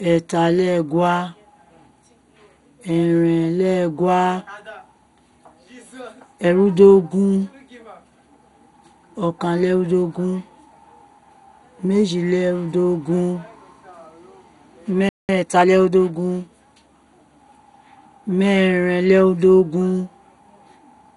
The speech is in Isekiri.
ẹta-le-ẹgua ẹrẹn-le-egua erudogun, ọkan le-ẹrudogun méèji-le-ẹrudo-gun, meẹta-le-ẹrudogun, meẹrẹn-le-ẹrudogun